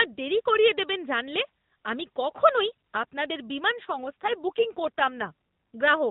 দেরি করিয়ে দেবেন জানলে আমি কখনওই আপনাদের বিমান সংস্থায় বুকিং করতাম না। গ্রাহক